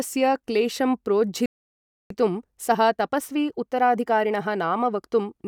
क्लेषं प्रोज्झितुं सः तपस्वी उत्तराधिकारिणः नाम वक्तुं